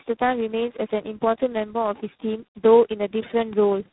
Mister Tan remains an important member of his team though in a different role